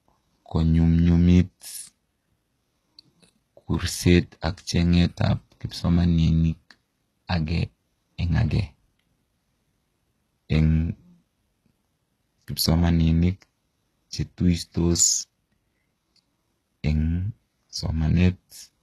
konyumnyumit kurset ak chengetab kipsomaninik ake ak ake eng kipsomaninik chetuitos eng somanet